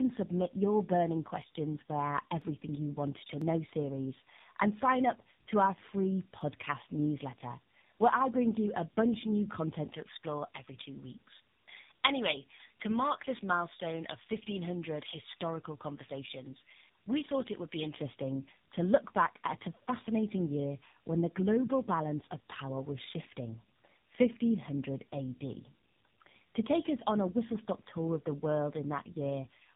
submit your burning questions for our Everything You Wanted to Know series and sign up to our free podcast newsletter where I bring you a bunch of new content to explore every two weeks. Anyway, to mark this milestone of 1500 historical conversations, we thought it would be interesting to look back at a fascinating year when the global balance of power was shifting 1500 AD. To take us on a whistle stop tour of the world in that year,